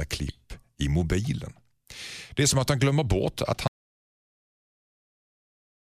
klipp i mobilen. Det är som att han glömmer bort att hans